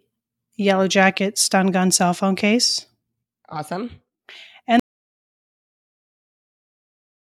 Yellow Jacket stun gun cell phone case. Awesome. And